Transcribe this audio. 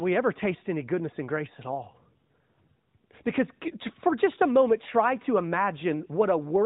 we ever taste any goodness and grace at all. Because for just a moment, try to imagine what a world